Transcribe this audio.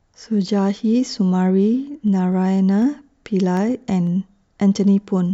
Suzairhe Sumari Naraina Pillai and Anthony Poon